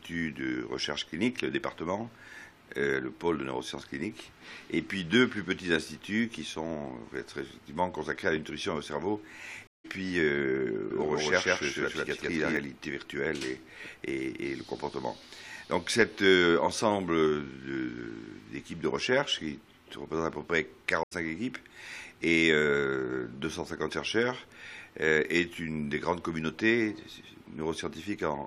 institut de recherche clinique, le département, euh, le pôle de neurosciences cliniques, et puis deux plus petits instituts qui sont effectivement consacrés à l'intuition nutrition au cerveau, puis aux recherches sur la psychiatrie, la réalité virtuelle et, le comportement. Donc cet ensemble d'équipes de recherche qui qui représente à peu près 45 équipes et 250 euh, chercheurs, euh, est une des grandes communautés neuroscientifiques en,